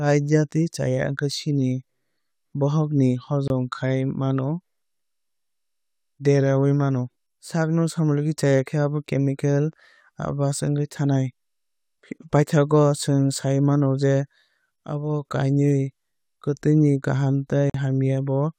raidatwui chaya wngkhe chini bohokni hozom khai mano derarwui mano. Sakno samlogwui chaya khe abo chamani abbas wngwui thanai. Paithago chwng sai mano je abo kainwui kwtwui ni kaham tei hamya bo